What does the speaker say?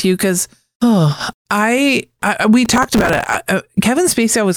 you because oh, I, I, we talked about it. I, uh, Kevin Spacey was